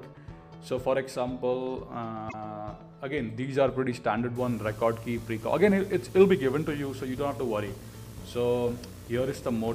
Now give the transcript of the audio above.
so for example uh, again these are pretty standard one record key pre-call again it's, it'll be given to you so you don't have to worry so here is the mode